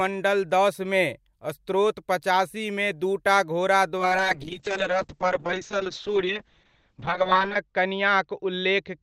मण्डल दसमे, स्तोत्र पचासीमे दूटा घोड़ा द्वारा घीचल रथ पर बैसल सूर्य भगवानक कनिआँक उल्लेख